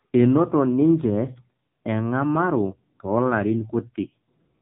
enoto ninje eng'amaro toolarin kutik